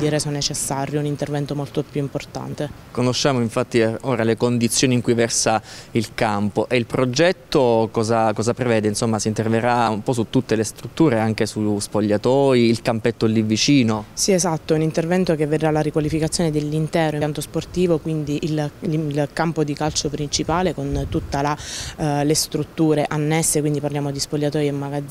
reso necessario un intervento molto più importante. Conosciamo infatti eh, ora le condizioni in cui versa il campo e il progetto cosa, cosa prevede? Insomma si interverrà un po' su tutte le strutture, anche su spogliatoi, il campetto lì vicino? Sì esatto, un intervento che verrà la riqualificazione dell'intero impianto sportivo sportivo, quindi il, il campo di calcio principale con tutte eh, le strutture annesse, quindi parliamo di spogliatoi e